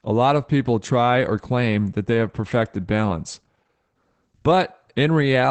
a lot of people try or claim that they have perfected balance. But in